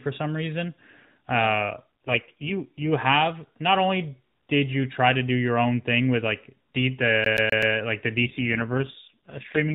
for some reason. Uh, like you you have not only did you try to do your own thing with like D, the like the DC Universe uh, streaming service that